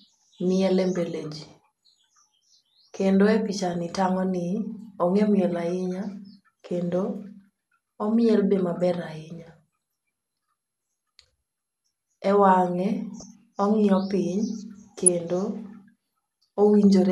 miel e mbele ji, kendo e pichani tang'oni ong'e miel ahinya kendo omiel be maber ahinya. E wang'e, ong'iyo piny kendo owinjore